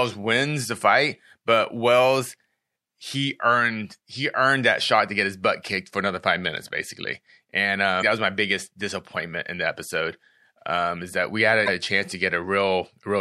wins the fight, but Wells he earned he earned that shot to get his butt kicked for another five minutes, basically. And um, that was my biggest disappointment in the episode um, is that we had a, had a chance to get a real real